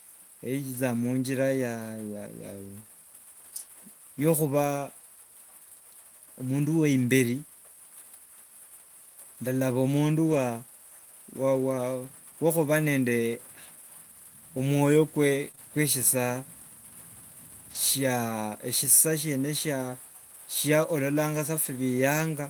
either munjira ya yokhuba omundu weimberi, ndalaba omundu wa okhuba nende omwoyo kwe- shisa shya esisha shene sha- sha orolanga mbu bhianga